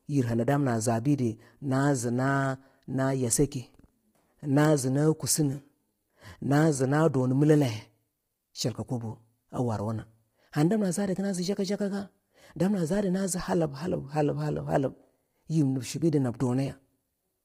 yire a damana za bedi na zina na yaa sakeh na zii na kusinneh na zii na dune milakayeh shiika kobo a warwuna da mana zadeh hagina zii jaka jakagah damana za dii nazii halib halib halib halib yib bii shu bii shu bii dii nab duniya